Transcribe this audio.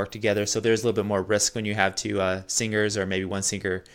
work together. So there's a little bit more risk when you have two uh, singers, or maybe one singer